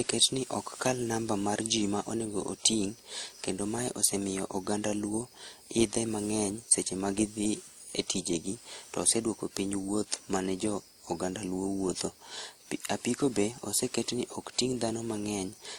oseket ni ok kal namba mar jii ma onego oting', kendo mae osemiyo oganda luo, idhe mang'eny e seche ma gidhii e tijegi, to oseduoko piny wuoth mane joo oganda luo wuotho, apiko be oseket ni okting dhano mang'eny,